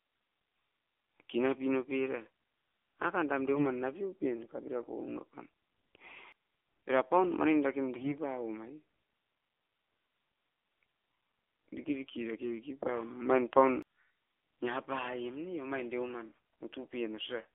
kiwa pino pera akan eram deuman namio pen. Era aupaun main dake biki pauom, diki rake biki pauom, omain paun makasi nim pauoi, deuman mine utu pen osa.